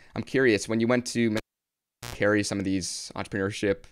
I'm curious, when you went to carry some of these entrepreneurship